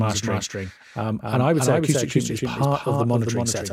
M's of mastering. Um, and I would say acoustic treatment is part of the monitoring